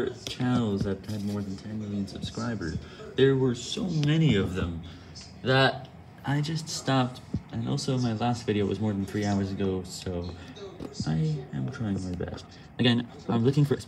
channels that had more than 10 million subscribers, there were so many of them that I just stopped. And also my last video was more than three hours ago, so I am trying my best. Again, I'm looking for as